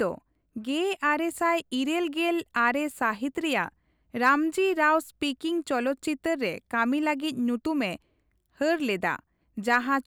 ᱫᱚ ᱑᱙᱘᱙ ᱥᱟᱹᱦᱤᱛ ᱨᱮᱭᱟᱜ 'ᱨᱟᱢᱽᱡᱤ ᱨᱟᱣ ᱥᱯᱤᱠᱤᱝ' ᱪᱚᱞᱚᱛ ᱪᱤᱛᱟᱹᱨ ᱨᱮ ᱠᱟᱹᱢᱤ ᱞᱟᱹᱜᱤᱫ ᱧᱩᱛᱩᱢᱮ ᱦᱟᱹᱨ ᱞᱮᱫᱟ, ᱡᱟᱦᱟᱸ